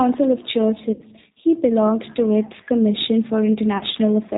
Council of Churches he belonged to its "Commission for International